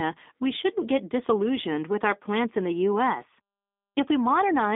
we shouldn't get disillusioned with our plants in the U.S. If we modernize